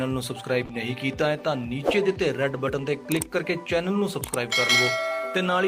ਨੂੰ ਸਬਸਕ੍ਰਾਈਬ ਨਹੀਂ ਕੀਤਾ ਹੈ ਤਾਂ ਨੀਚੇ ਦਿੱਤੇ ਰੈੱਡ ਬਟਨ ਤੇ ਕਲਿੱਕ ਕਰਕੇ ਚੈਨਲ ਨੂੰ ਸਬਸਕ੍ਰਾਈਬ ਕਰ ਲਵੋ ਤੇ ਨਾਲ ਹੀ